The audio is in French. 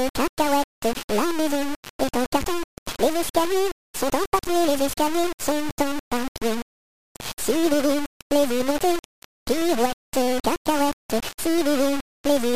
cacahuète. La maison est en carton, les escaliers sont en papier, les escaliers sont en papier. Si vous voulez y monter, Pirouette, cacahuète, si vous vous les y